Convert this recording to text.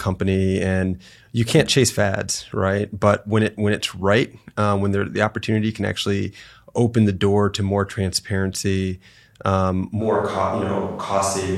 company, and you can't chase fads, right? But when it when it's right, uh, when the opportunity can actually open the door to more transparency um, more co- you know cost savings